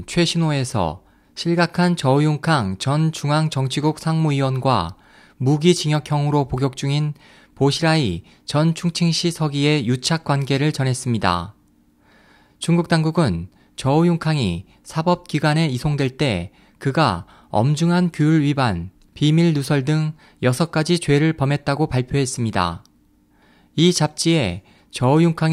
최신호에서 실각한 저우융캉 전 중앙정치국 상무위원과 무기징역형으로 복역 중인 보시라이 전 충칭시 서기의 유착 관계를 전했습니다. 중국 당국은 저우융캉이 사법기관에 이송될 때 그가 엄중한 규율 위반, 비밀 누설 등 6가지 죄를 범했다고 발표했습니다. 이 잡지에 저우융캉의